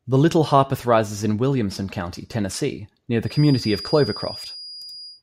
The Little Harpeth rises in Williamson County, Tennessee near the community of Clovercroft.